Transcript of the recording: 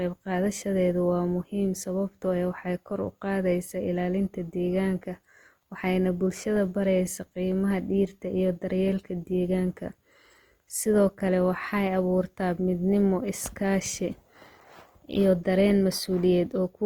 gadashaded wa muxiim sawabto eh, waxay kor ugadeysa ilalinta deqanka, waxayna bulshada baresa gimaxa diirta iyo daryelka deqanka, Sidhokale waxay awurta midnimo, iskashi, iyo daren masuliyed oo